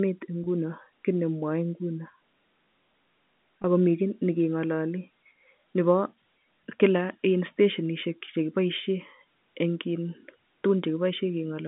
emet nguno kii ne mwoe nguno. Ako mi kii ne ng'olole nebo kila eng stationishek che kiboishe eng kin tukuk che kiboishe ke ng'olole